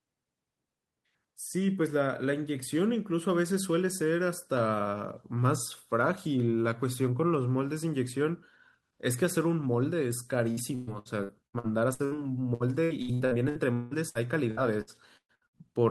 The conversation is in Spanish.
Sí, pues la, la inyección incluso a veces suele ser hasta más frágil. La cuestión con los moldes de inyección es que hacer un molde es carísimo, o sea, mandar a hacer un molde y también entre moldes hay calidades,